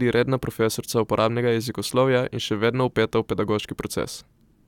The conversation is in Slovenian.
redna profesorica uporabnega jezikoslovja in še vedno vpeta v pedagoški proces.